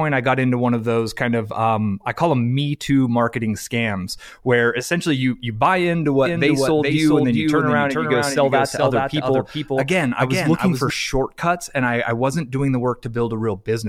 point, I got into one of those kind of, um, I call them Me Too marketing scams, where essentially you, you buy into what they sold you and then you turn around and you go sell that to other people. Again, I was looking for shortcuts and I, I wasn't doing the work to build a real business